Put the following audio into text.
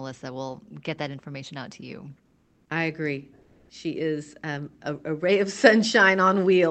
Melissa will get that information out to you. I agree. She is um, a, a ray of sunshine on